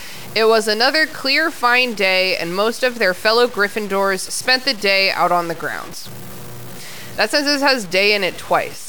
It was another clear, fine day, and most of their fellow Gryffindors spent the day out on the grounds that sentence has day in it twice.